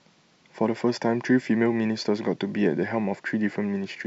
for the first time three female ministers got to be at the helm of three different ministries